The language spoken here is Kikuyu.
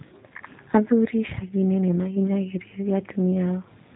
Athuri icagi-inĩ nĩ mahinyagĩrĩria atumia ao